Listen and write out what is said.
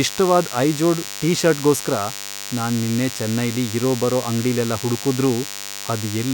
ನಂಗಿಷ್ಟವಾದ್ Izod T ಷರ್ಟ್ಗೋಸ್ಕರ ನಾನ್ ನಿನ್ನೆ ಚೆನ್ನೈಲಿ ಇರೋಬರೋ ಅಂಗ್ಡಿಲೆಲ್ಲ ಹುಡ್ಕುದ್ರೂ ಅದ್